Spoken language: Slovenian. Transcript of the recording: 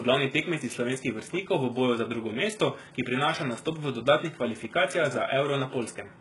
glavni tekmeci slovenskih vrstnikov v boju za drugo mesto, ki prinaša nastop v dodatnih kvalifikacijah za euro na Poljskem.